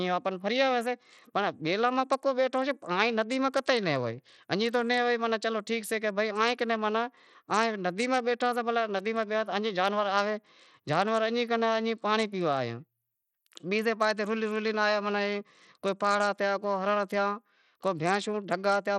آپان ناں فری آوشے پر بیلاں ماں تو بیٹھو ہوشے پنڑ ندی ماہ قظعی ناں ہووے، چلو ٹھیک سئے شینہں ندی ماہ بیٹھا سئے کہ بھلا کو جانور آوے، پانڑی پیوا آیو بیزے پاہسے رلے رلے آیا ماناں کو پھاڑا تھیا کو ہنرنڑ تھیا کو بھینشوں ڈھگا تھیا